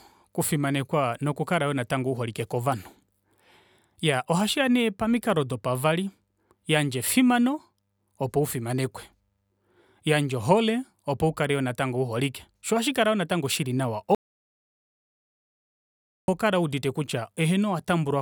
oku fimanekwa noku kala yoo natango uholike kovanhu. Iyaa ohashiya nee pamikalo dopavali, yandja efimano opo ufimanekwe, yandja ohole opo yoo ukale natango uholike shoo ohashi kala yoo natango shili nawa ohokola wuudite kutya eheno owa tambulwako